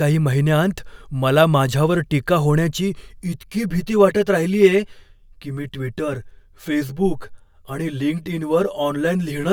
काही महिन्यांत मला माझ्यावर टीका होण्याची इतकी भीती वाटत राहिलीये, की मी ट्विटर, फेसबुक आणि लिंक्डइनवर ऑनलाइन लिहिणंच